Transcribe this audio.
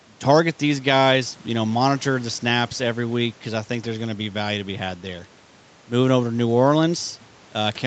target these guys. You know, monitor the snaps every week because I think there's going to be value to be had there. Moving over to New Orleans, uh,